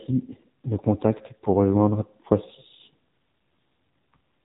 le contacte pour rejoindre Poissy.